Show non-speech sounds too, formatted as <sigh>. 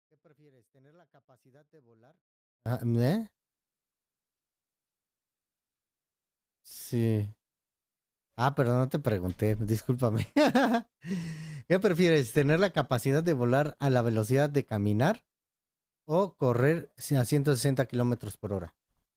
Ah, ¿eh? Sí. Ah, pero no te pregunté, discúlpame. <laughs> ¿Qué prefieres? ¿Tener la capacidad de volar a la velocidad de caminar o correr si a 160 kilómetros por hora?